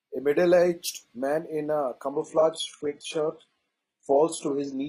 A middleaged man in a camouflage sweatshirt falls to his knees